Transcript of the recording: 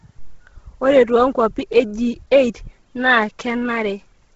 Ore toonkwapi e G8 naa kenare.